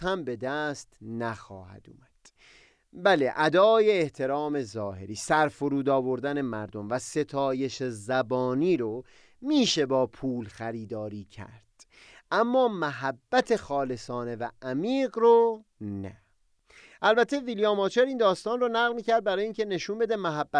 هم به دست نخواهد اومد بله ادای احترام ظاهری سرفرود آوردن مردم و ستایش زبانی رو میشه با پول خریداری کرد اما محبت خالصانه و عمیق رو نه البته ویلیام آچر این داستان رو نقل کرد برای اینکه نشون بده محبت